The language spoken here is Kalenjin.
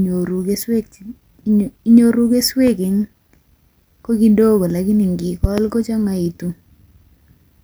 inyoru keswek. Inyoru keswek ko kidogo lakini inging'ol kochang'aekitu